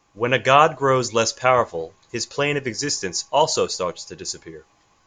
When a god grows less powerful, his plane of existence also starts to disappear.